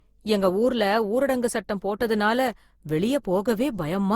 எங்க ஊர்ல ஊரடங்கு சட்டம் போட்டதுனால வெளியே போகவே பயமா